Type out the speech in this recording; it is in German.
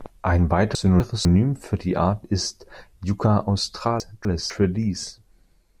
Ein weiteres Synonym für die Art ist "Yucca australis" Trelease.